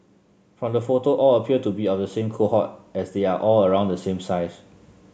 from the photo all appear to be of the same cohort as they are all around the same size